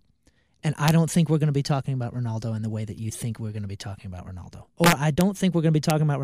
And I don't think we're going to be talking about Ronaldo in the way that you think we're going to be talking about Ronaldo, or I don't think we're going to be talking about